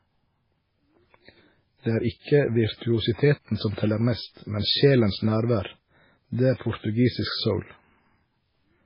Det er ikke virtuositeten som teller mest, men sjelens nærvær; det er portugisisk soul.